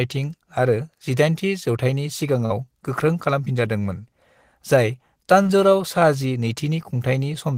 जोबनायथिं आरो 18थि जौथाइनि सिगाङाव गोख्रों खालामजाफिनदोंमोन, जाय तान्जौराव शाहजी नैथिनि खुंथायनि